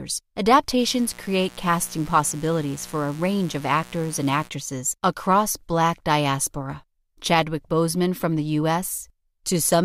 adaptations create casting possibilities for a range of actors and actresses across black diaspora. Chadwick Boseman from the U.S., Thuso